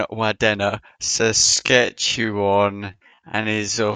Wadena, Saskatchewan, and is of